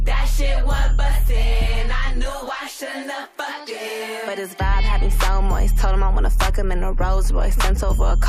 That shit was bustin', I knew I shouldn't have fucked it. But his vibe had me so moist. Told him I wanna fuck him in a Rolls Royce. Sent over a